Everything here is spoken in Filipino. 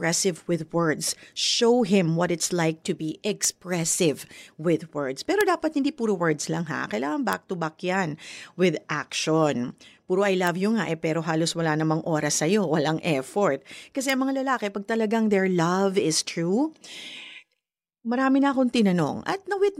expressive with words. Show him what it's like to be expressive with words. Pero dapat hindi puro words lang ha. Kailangan back to back yan with action. Puro I love you nga eh, pero halos wala namang oras sa'yo, walang effort. Kasi ang mga lalaki, pag talagang their love is true, marami na akong tinanong at na-witness